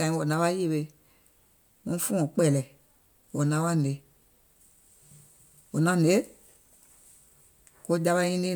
wò naŋ wa yèwè fùɔ̀ŋ kpɛ̀ɛ̀lɛ̀ wò naŋ wa hnè. Wò naŋ wa hnè, ko jawa nyiŋ niìŋ